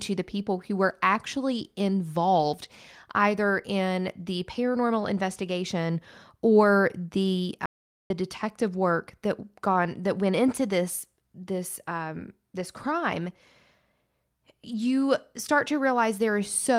to the people who were actually involved, either in the paranormal investigation or the the detective work that gone that went into this this um, this crime, you start to realize there is so